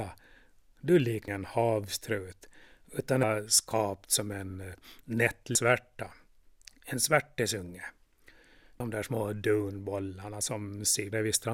du liknar ingen havstrut utan mera skapt som en nätt svärta en svärtesunge. de där små dunbollarna som simmar vid